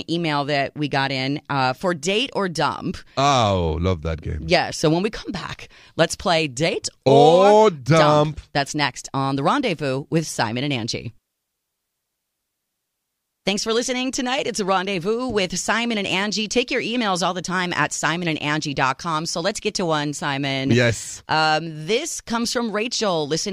email that we got in uh, for date or dump. Oh, love that game. Yeah. So when we come back, let's play date or, or dump. dump. That's next on The Rendezvous with Simon and Angi. Thanks for listening tonight. It's a rendezvous with Simon and Angi. Take your emails all the time at simonandangie.com. So let's get to one, Simon. Yes. Um, this comes from Rachel listening